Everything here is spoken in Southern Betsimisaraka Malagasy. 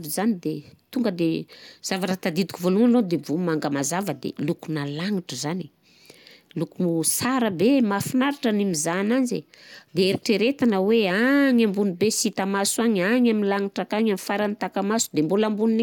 zany de tonga de zavatra tadidiko vôlohany aloha de voro manga mazava de lokona langitry zany, loko sara be, mahafinaritra ny mizaha ananjy e de eritreretina hoe agny ambony be sy hita maso agny an, agny amin'ny lagnitra akagny an faran'ny taka-maso de mbola ambonin'igny